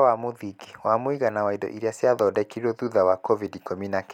wa mũthingi wa mũigana wa indo iria ciathondekirũo thutha wa COVID-19